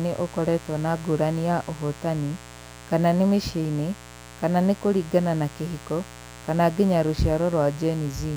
nĩ ũkoretwo na ngũrani ya ũhotani, kana nĩ mĩciĩ-inĩ, kana nĩ kũringana na kĩhiko, kana nginya rũciaro rwa Geni Z.